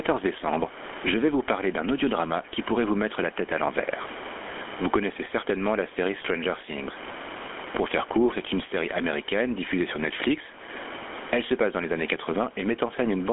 14 décembre, je vais vous parler d'un audiodrama qui pourrait vous mettre la tête à l'envers. Vous connaissez certainement la série Stranger Things. Pour faire court, c'est une série américaine diffusée sur Netflix. Elle se passe dans les années 80 et met en scène une bande